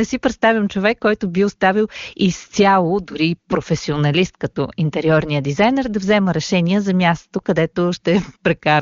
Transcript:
си представям човек, който би оставил изцяло, дори професионалист като интериорния дизайнер, да взема решения за мястото, където ще прекара